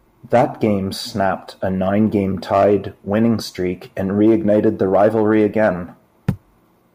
That game snapped a nine-game Tide winning streak and reignited the rivalry again.